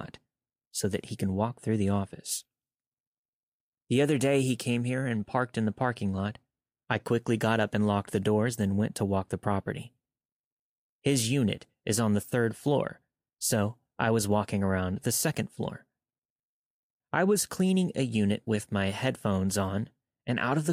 lot so that he can walk through the office. The other day he came here and parked in the parking lot I quickly got up and locked the doors, then went to walk the property. His unit is on the third floor, so I was walking around the second floor. I was cleaning a unit with my headphones on, and out of the